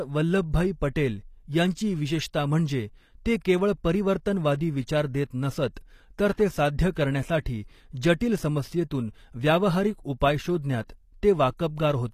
वल्लभभाई पटेल यांची विशेषता म्हणजे, ते केवळ परिवर्तनवादी विचार देत नसत, तर ते साध्य करण्यासाठी जटील समस्येतून व्यावहारिक उपाय शोधण्यात ते वाकबगार